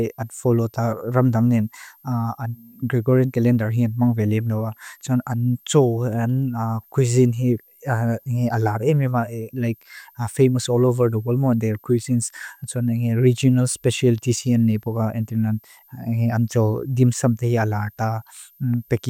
At folo ta, Ramdhamnen. Gregorian calendar hei at mongvelim. Chon an cho, an cuisine hei alarve emema. Famous all over the world, their cuisines. Chon hei regional specialities hei ne. Chon hei dimsum te hei alarve ta. Peking